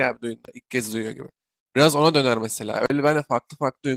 ya bir duyunda. İlk kez duyuyor gibi. Biraz ona döner mesela. Öyle ben de farklı farklı